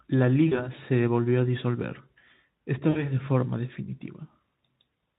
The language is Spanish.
la Liga se volvió a disolver, esta forma definitiva.